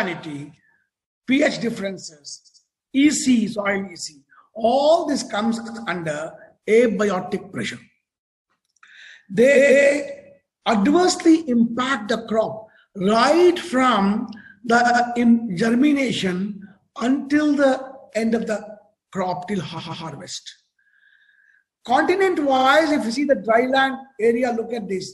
alkalinity, pH differences, EC, soil EC, all this comes under abiotic pressure. They adversely impact the crop right from the germination until the end of the crop till harvest. Continent wise, if you see the dry land area, look at this.